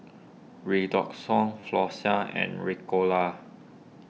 Redoxon Floxia and Ricola